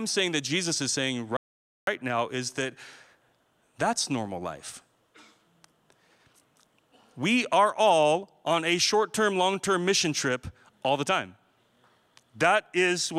saying that Jesus is saying right right now, is that that's normal life we are all on a short term, long term mission trip all the time. That is